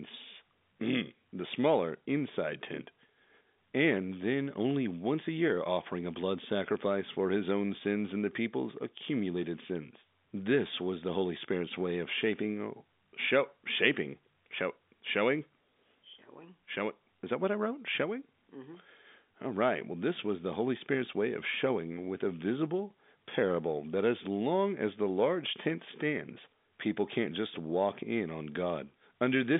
the smaller inside tent, and then only once a year offering a blood sacrifice for his own sins and the people's accumulated sins. This was the Holy Spirit's way of shaping, show, shaping, show, showing, showing, showing. Is that what I wrote? Showing. Mm-hmm. All right. Well, this was the Holy Spirit's way of showing with a visible parable that as long as the large tent stands, people can't just walk in on God. Under this